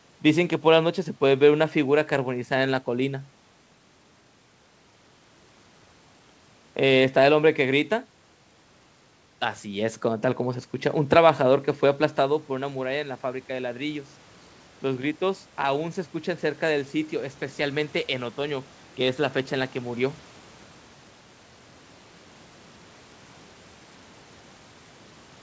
Dicen que por la noche se puede ver una figura carbonizada en la colina. Eh, está el hombre que grita, así es, como- tal como se escucha, un trabajador que fue aplastado por una muralla en la fábrica de ladrillos. Los gritos aún se escuchan cerca del sitio, especialmente en otoño, que es la fecha en la que murió.